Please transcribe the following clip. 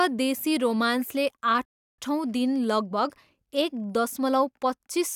देशी रोमान्सले आठौँ दिन लगभग एक दशमलव पच्चिस